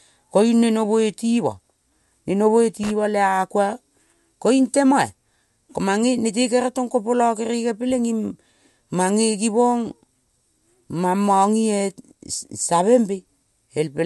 Koiung ne novoi timua. Novoi ti mua le-a kua koiung temoa-a. Komange nete kere tong kopola kerene peleng ing mange givong mang, mange savembe el